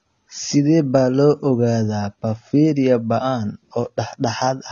Sidee baa loo ogaadaa porphyria ba'an oo dhexdhexaad